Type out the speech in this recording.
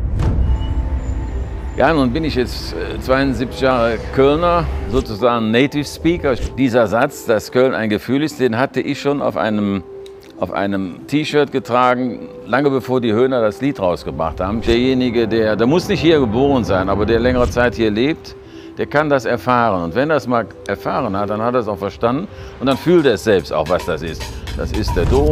Ja, nun bin ich jetzt 72 äh, Jahre Kölner, sozusagen Native Speaker. Dieser Satz, dass Köln ein Gefühl ist, den hatte ich schon auf einem, auf einem T-Shirt getragen, lange bevor die Höhner das Lied rausgebracht haben. Derjenige, der, der muss nicht hier geboren sein, aber der längere Zeit hier lebt, der kann das erfahren. Und wenn er es mal erfahren hat, dann hat er es auch verstanden und dann fühlt er es selbst auch, was das ist. Das ist der Dom,